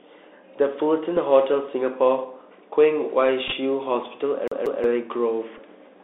The Fullerton Hotel Singapore Kwong Wai Shiu Hospital and Valley Grove